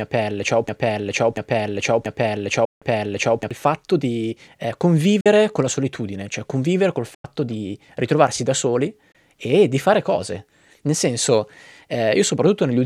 oppure il fatto di eh, convivere con la solitudine, cioè convivere col fatto di ritrovarsi da soli e di fare cose. Nel senso, eh, io soprattutto negli